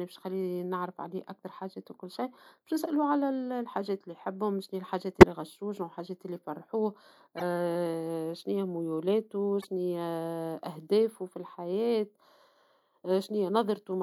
باش تخليني نعرف عليه أكثر حاجات وكل شيء، بيش نسألوا على ال-الحاجات لي يحبهم مشي الحاجات لي يغشوه والحاجات اللي يفرحوه، شني هي ميولاتوا؟ شني هى أهدافوا في الحياة؟ غلاش هى نظرتو